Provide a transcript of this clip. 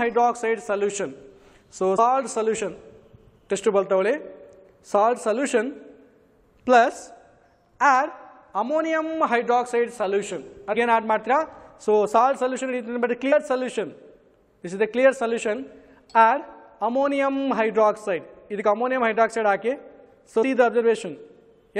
hydroxide solution. So salt solution, testable salt solution plus add ammonium hydroxide solution ಅದಕ್ಕೇನು add ಮಾಡ್ತೀರಾ so salt solution ಇರುತ್ತೆ but clear solution this is the clear solution add ammonium hydroxide ಇದಕ್ಕೆ ammonium hydroxide ಹಾಕಿ so see the observation